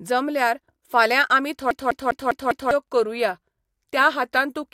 जमल्यार, फाल्यां आमीथोडॆ प्रयोग करुंया, त्या हातान तूं